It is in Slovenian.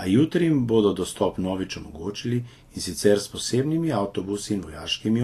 A jutri jim bodo dostop vnovič omogočili, in sicer s posebnimi avtobusi in vojaškimi